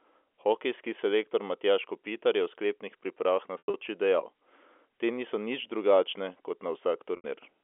Hokejski selektor Matjaž Kopitar je o sklepnih pripravah na Soči dejal: 'Te niso nič drugačne, kot na vsak turnir.